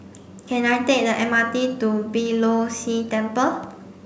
can I take the M R T to Beeh Low See Temple